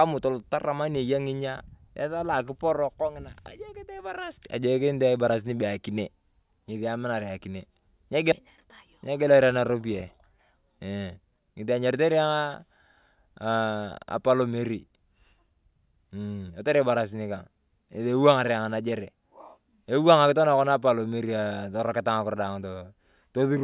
akamu toloto tarum ne eya ng'inyaa. Esaa loakiporo kong'ina kajokinit ayong ibarasit, kajoniki ayong ibarasit nibee akinee ng'esi aminar ayong akinee. Negee, eeh nyegielari ayong naropiyae eeh ng’esi enyaritae ayong aah apalomeri. Mmmh kotere ibarasit nikang ng'esi ewang’ar ayong anajere. Ewang'ar tokona kona apalomeri aah toroketaa ng'akiro daang. Tosuros